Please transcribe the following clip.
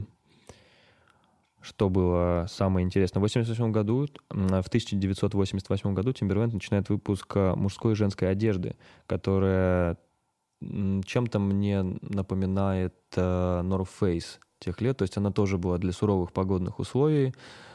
что было самое интересное? В 1988 году, в 1988 году Timberland начинает выпуск э, мужской и женской одежды, которая чем-то мне напоминает э, North Face тех лет. То есть она тоже была для суровых погодных условий,